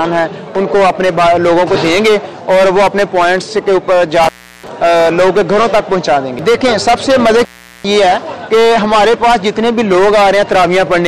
हैं उनको अपने लोगों को देंगे और वो अपने पॉइंट्स के ऊपर जाकर लोगों के घरों तक पहुंचा देंगे देखें सबसे मज़े यह है कि हमारे पास जितने भी लोग आ रहे हैं तरावियाँ पढ़ने